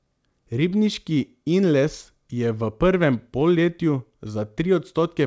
Ribniški Inles je v prvem polletju za tri odstotke